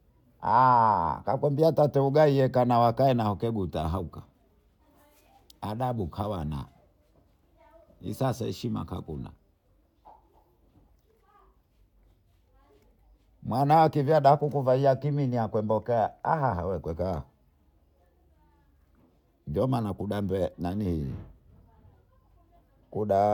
kakwambia kateugae kanaeugakateugekeguta hauka adabu kawana isasa heshima haguna mwanaekiviadakuvaia kimini akuondokea ndio mana.